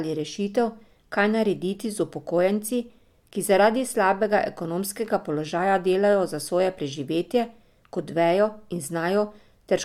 ali rešitev, kaj narediti z upokojenci, ki zaradi slabega ekonomskega položaja delajo za svoje preživetje kot vejo in znajo ter